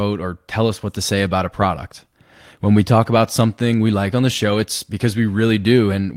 vote or tell us what to say about a product. When we talk about something we like on the show, it's because we really do and